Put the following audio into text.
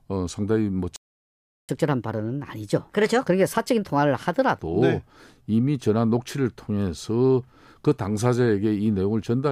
어, 상당히 뭐 적절한 발언은 아니죠. 그렇죠. 그러니 사적인 통화를 하더라도 네. 이미 전화 녹취를 통해서 그 당사자에게 이 내용을